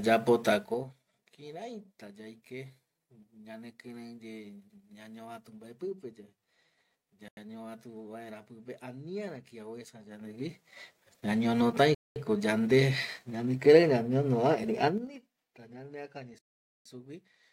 yayapotako kiraita yaike ñanekireiye ñañovatu mbae pipe yae, ñañovatu vaera pipe aniara kia oesa yandegui, ñañonotaiko yande ñanekirei ñañonoa, erei anita ñaneakañi sugui